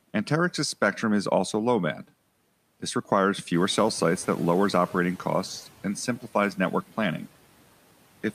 Anterix's spectrum is also low band. This requires fewer cell sites that lowers operating costs and simplifies network planning. If